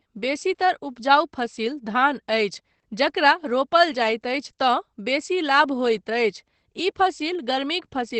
बेसीतर उपजाउ फसिल धान अछि जकरा रोपल जाइत अछि तँ बेसी लाभ होइत अछि, ई फसिल गर्मीक फसिल